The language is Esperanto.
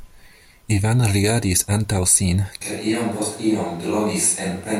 Ivan rigardis antaŭ sin kaj iom post iom dronis en